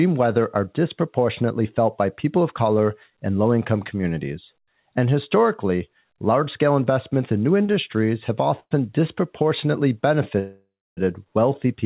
weather are disproportionately felt by people of color and low income communities. And historically, large scale investments in new industries have often disproportionately benefited wealthy